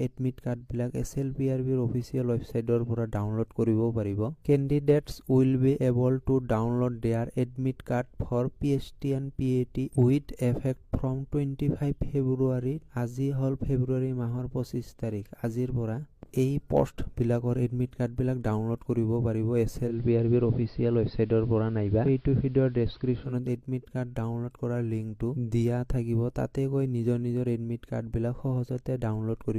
admit কাৰ্ডবিলাক S L P R বিৰ official ৱেবছাইটৰ পৰা ডাউনলোড কৰিব পাৰিব candidates will be able to download their admit card for P H T and P A T with effect from twenty five February আজি হ'ল ফেব্ৰুৱাৰী মাহৰ পঁচিছ তাৰিখ আজিৰ পৰা এই পষ্টবিলাকৰ এডমিট কাৰ্ডবিলাক ডাউনলোড কৰিব পাৰিব এছ এল বি আৰ বিৰ অফিচিয়েল ৱেবছাইটৰ পৰা নাইবা এইটো ভিডিঅ'ৰ ডেছক্ৰিপশ্যনত এডমিট কাৰ্ড ডাউনলোড কৰাৰ লিংকটো দিয়া থাকিব তাতে গৈ নিজৰ নিজৰ এডমিট কাৰ্ডবিলাক সহজতে ডাউনলোড কৰি